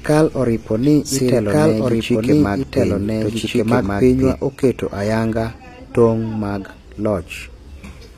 sirikal oripo ni itelo ne gi chike mag piny, to chike mag pinywa oketo ayanga tong' mag loch